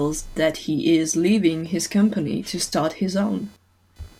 that he is leaving his company to start his own.